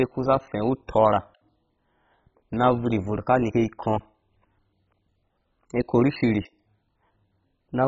kusa fẽ wu tɔrha na buurbvur kanike ikɔ mɛn korhu shirhi na